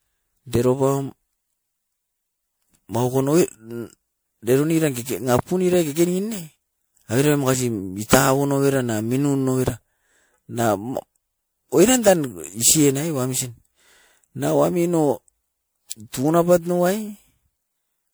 Deropam maukonoi deron oiran keken na punira kekenin ne, averepa makasin bitaun noveran a minun oiran. Oiran tan isi enai wamsin, nau wami nou dunapat nuai